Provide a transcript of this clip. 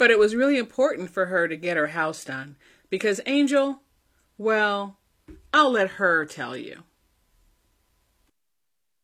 But it was really important for her to get her house done because Angel, well, I'll let her tell you.